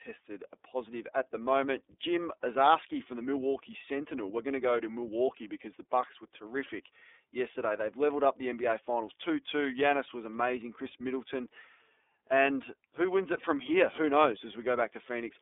tested a positive at the moment. Jim Owczarski from the Milwaukee Sentinel. We're going to go to Milwaukee because the Bucks were terrific yesterday. They've leveled up the NBA Finals 2 2. Giannis was amazing. Khris Middleton. And who wins it from here? Who knows as we go back to Phoenix